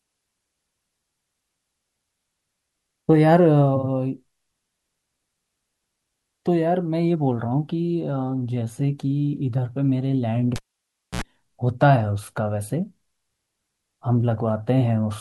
तो यार अ, तो यार मैं ये बोल रहा हूँ कि अ, जैसे कि इधर पे मेरे लैंड होता है उसका वैसे हम लगवाते हैं